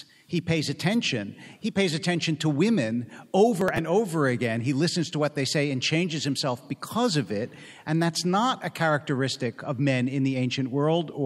He pays attention. He pays attention to women over and over again. He listens to what they say and changes himself because of it. And that's not a characteristic of men in the ancient world